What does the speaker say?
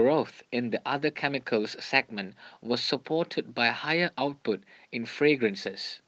growth in the other chemicals segment was supported by higher output in fragrances